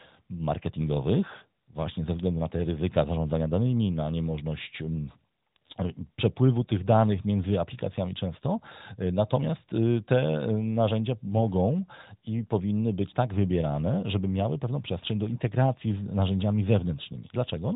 marketingowych, właśnie ze względu na te ryzyka zarządzania danymi, na niemożność przepływu tych danych między aplikacjami często. Y, natomiast y, te y, narzędzia mogą i powinny być tak wybierane, żeby miały pewną przestrzeń do integracji z narzędziami zewnętrznymi. Dlaczego?